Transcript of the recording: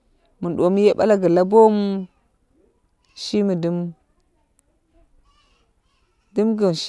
min duwomu ye ɓalo gin labomu shimi dum, dum gin